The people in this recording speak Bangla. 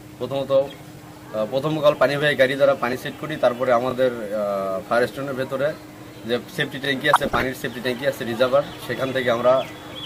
প্রথমত প্রথম কাল ভাই গাড়ি দ্বারা পানি সেট করি তারপরে আমাদের ফায়ার স্টেশনের ভেতরে যে সেফটি ট্যাঙ্কি আছে পানির সেফটি ট্যাঙ্কি আছে রিজার্ভার সেখান থেকে আমরা